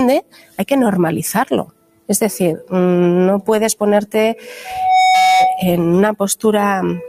hay que normalizarlo. Es decir, mm, no puedes ponerte en una postura